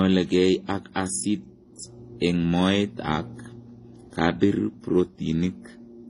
Ng'olekei ak asit eng' moet ak kabir protinik